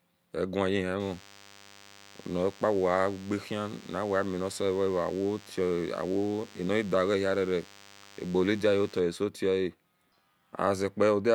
eyeihimo nopawo agahi nawe aminise ro ava a wotwe anigedi wahi rere agolidia uta asotia azepa